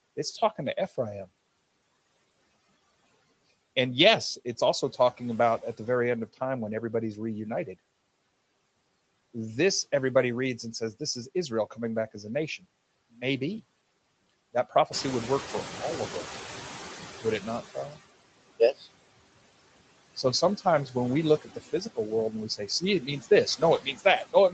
It's talking to Ephraim. And yes, it's also talking about at the very end of time when everybody's reunited. This everybody reads and says, This is Israel coming back as a nation. Maybe that prophecy would work for all of those. Would it not, Charlie? Yes. So sometimes when we look at the physical world and we say, see, it means this, no, it means that, no, it means